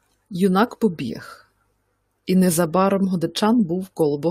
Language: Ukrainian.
Юнак побіг, і незабаром Годечан був коло